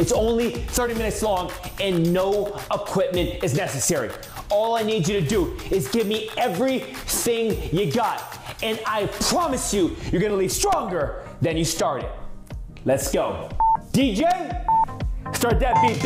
It's only 30 minutes long and no equipment is necessary. All I need you to do is give me everything you got. And I promise you, you're gonna leave stronger than you started. Let's go. DJ, Start that beat,